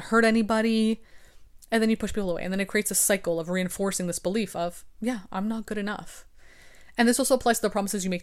to hurt anybody." And then you push people away, and then it creates a cycle of reinforcing this belief of, "Yeah, I'm not good enough." And this also applies to the promises you make